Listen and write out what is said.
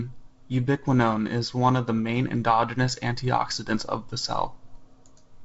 ubiquinone is one of the main endogenous antioxidants of the cell.